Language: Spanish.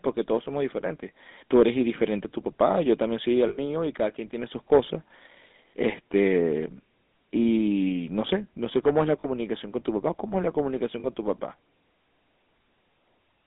porque todos somos diferentes. Tú eres diferente a tu papá, yo también soy al mío y cada quien tiene sus cosas. Este, y no sé, no sé cómo es la comunicación con tu papá, cómo es la comunicación con tu papá.